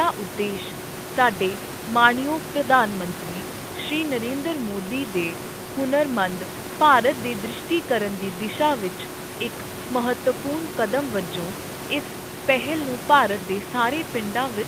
ਉਦੇਸ਼ ਸਾਡੇ ਮਾਣਯੋਗ ਪ੍ਰਧਾਨ ਮੰਤਰੀ ਸ਼੍ਰੀ ਨਰਿੰਦਰ ਮੋਦੀ ਦੇ ਹੁਨਰਮੰਦ ਭਾਰਤ ਦੇ ਦ੍ਰਿਸ਼ਟੀਕਰਨ ਦੀ ਦਿਸ਼ਾ ਵਿੱਚ ਇੱਕ ਮਹੱਤਵਪੂਰਨ ਕਦਮ ਵਜੋਂ ਇਸ ਪਹਿਲ ਨੂੰ ਭਾਰਤ ਦੇ ਸਾਰੇ ਪਿੰਡਾਂ ਵਿੱਚ